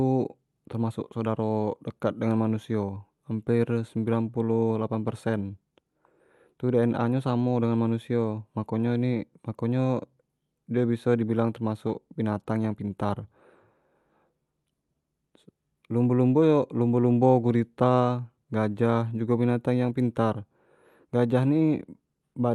tu termasuk saudaro dekat dengan manusio, hamper sembilan puluh delapan persen tu dna nyo samo dengan manusio makonyo ini, makonyo di biso di bilang itu termasuk binatang yang pintar, lumbo-lumbo yo-lumbo-lumbo, gurita, gajah, jugo binatang yang pintar, gajah ni badan